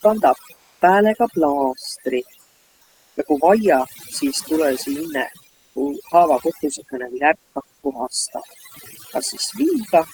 pandaq pääle ka plaastri. Ja ku vajja, sis tulõsiq inne tuu haavakotusõgõnõ inne viil ärq kah puhastaq kas sis viiga